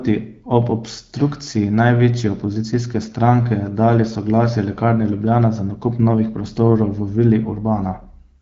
ob obstrukciji največje opozicijske stranke dali soglasje Lekarni Ljubljana za nakup novih prostorov v Vili Urbana.